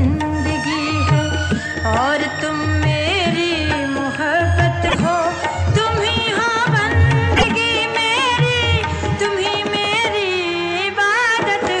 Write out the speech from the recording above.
जिंदगी है और तुम मेरी